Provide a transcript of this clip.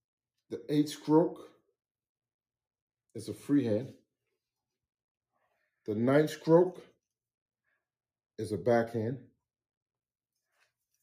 The eight stroke is a freehand. The ninth stroke is a backhand.